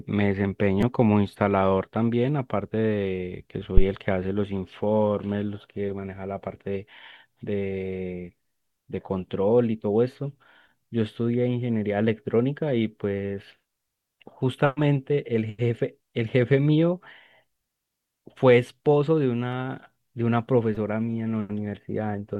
me desempeño como instalador también, aparte de que soy el que hace los informes, los que maneja la parte de, de control y todo eso. Yo estudié ingeniería electrónica y pues justamente el jefe, el jefe mío Fue esposo de una, de una profesora mía en la universidad,